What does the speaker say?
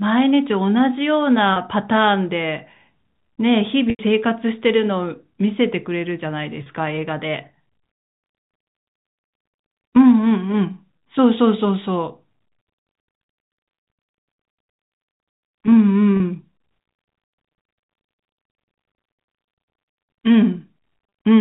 毎日同じようなパターンで、ね、日々生活してるのを見せてくれるじゃないですか、映画で。うんうんうん。そうそうそうそう。うんうん。うんう